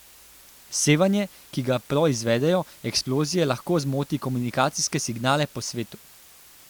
Sevanje, ki ga proizvedejo eksplozije lahko zmoti komunikacijske signale po svetu.